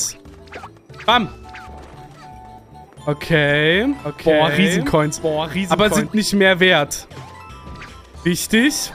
Bam. Okay. Boah, Riesencoins aber sind nicht mehr wert. Wichtig.